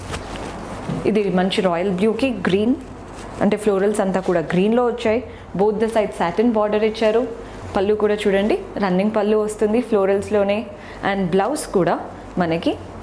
ఇది మంచి రాయల్ బ్లూకి గ్రీన్ అంటే ఫ్లోరల్స్ అంతా కూడా గ్రీన్లో వచ్చాయి both the side satin border ఇచ్చారు పళ్ళు కూడా చూడండి రన్నింగ్ పళ్ళు వస్తుంది ఫ్లోరల్స్లోనే అండ్ బ్లౌజ్ కూడా మనకి